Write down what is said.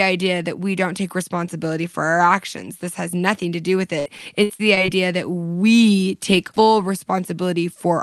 idea that we don't take responsibility for our actions. This has nothing to do with it. It's the idea that we take full responsibility for